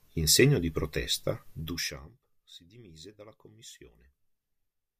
In segno di protesta, Duchamp si dimise dalla commissione.